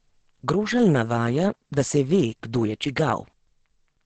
Grošelj navaja, da se ve, kdo je čigav.